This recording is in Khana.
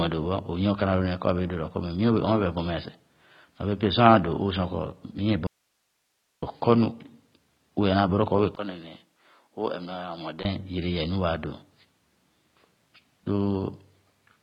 mue dõõ wò ã, o´nyo kànà lõ néé kɔ a´bẽẽ dõõ dõõ wa kɔ dõõ wò kɔ mii o´bèè ɔn nɔ a´bèè a´bonme a´seh, nyorbee pye sor a´dõõ õõ´ sua kɔ mü é bõnme O´kɔ nu, ue anaa bɔlõõ kɔ o´bee kɔ ne néé. O´ɛp na anwadɛɛn yere yɛɛ nu waa dõõ. Lòò,